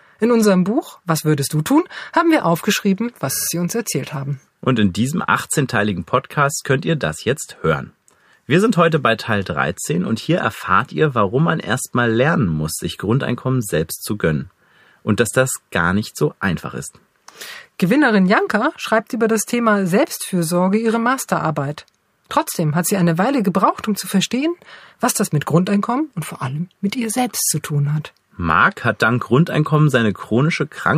In unserem Buch Was würdest du tun? haben wir aufgeschrieben, was sie uns erzählt haben. Und in diesem 18-teiligen Podcast könnt ihr das jetzt hören. Wir sind heute bei Teil 13 und hier erfahrt ihr, warum man erstmal lernen muss, sich Grundeinkommen selbst zu gönnen. Und dass das gar nicht so einfach ist. Gewinnerin Janka schreibt über das Thema Selbstfürsorge ihre Masterarbeit. Trotzdem hat sie eine Weile gebraucht, um zu verstehen, was das mit Grundeinkommen und vor allem mit ihr selbst zu tun hat. Mark hat dank Grundeinkommen seine chronische